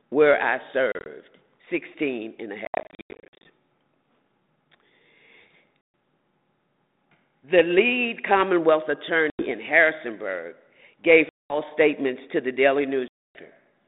where I served 16 and a half years. The lead Commonwealth attorney in Harrisonburg gave false statements to the Daily News Record.